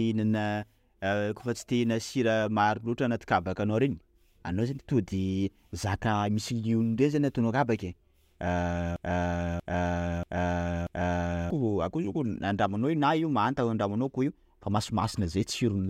ihinana, koafa tsy te ihinana sira maro loatra anaty kabaka anao reny, anao zany tonga de zaka misy liony reny zany ataonao kabaka ai, akoho zio koa andramanao io na io manta andramana akoho io fa masimasina zay tsirony